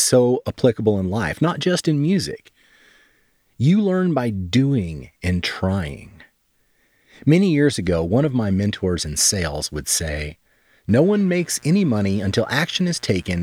so applicable in life, not just in music. You learn by doing and trying. Many years ago, one of my mentors in sales would say, No one makes any money until action is taken